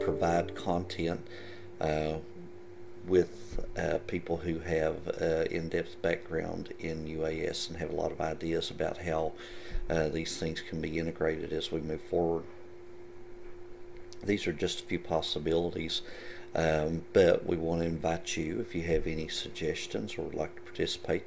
provide content with uh, people who have uh, in-depth background in UAS and have a lot of ideas about how uh, these things can be integrated as we move forward. These are just a few possibilities, um, but we want to invite you if you have any suggestions or would like to participate